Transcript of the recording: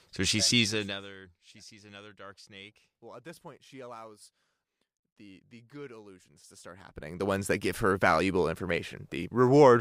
So she sees another she sees another dark snake. Well, at this point she allows the the good illusions to start happening, the ones that give her valuable information, the reward